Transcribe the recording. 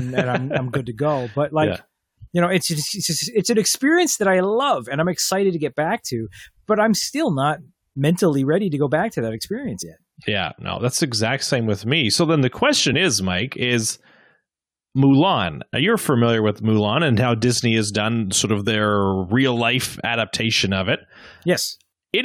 and I'm, I'm good to go. But like, yeah you know, it's it's, it's it's an experience that I love and I'm excited to get back to, but I'm still not mentally ready to go back to that experience yet. Yeah, no, that's exact same with me. So then the question is, Mike, is Mulan. Now you're familiar with Mulan and how Disney has done sort of their real life adaptation of it. Yes. It